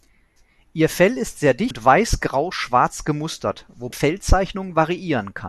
Ihr Fell ist sehr dicht und weiß-grau-schwarz gemustert, wobei Fellzeichnung variieren kann.